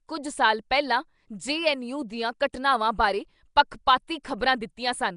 ਕੁੱਝ ਸਾਲ ਪਹਿਲਾਂ ਜੇ.ਐੱਨ.ਯੂ. ਦੀਆਂ ਘਟਨਾਵਾਂ ਬਾਰੇ ਪੱਖਪਾਤੀ ਖ਼ਬਰਾਂ ਦਿੱਤੀਆਂ ਸਨ।